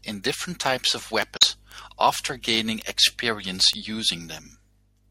in different types of weapons after gaining experience using them.